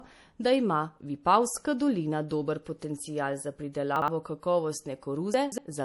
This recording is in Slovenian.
da ima Vipavska dolina dober potencial za pridelavo kakovostne koruze za